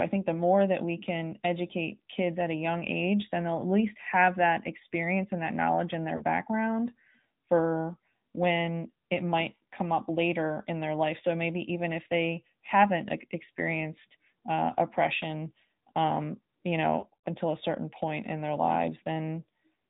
I think the more that we can educate kids at a young age, then they'll at least have that experience and that knowledge in their background for when it might come up later in their life. So maybe even if they haven't experienced uh, oppression, um, you know, up until a certain point in their lives, then